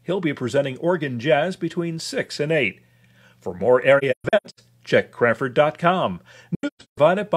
He'll be presenting organ jazz between 6 and 8. For more area events, check Cranford.com. News provided